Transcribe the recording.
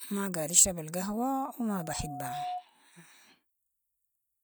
ما قاعدة اشرب القهوة وما بحبها.